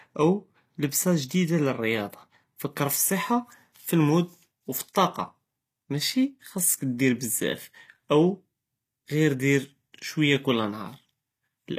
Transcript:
או לבסה ג'דידה ללריאדה, פכר פי אססחה פי אלמוד ו פי אלטאקה, מאשי חסכ תדיר בזאף, או ג'יר דיר שוייה קול נהאר,